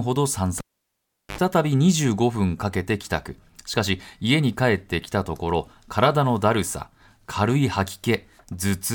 ほど散策再び25分かけて帰宅。しかし、家に帰ってきたところ、体のだるさ、軽い吐き気、頭痛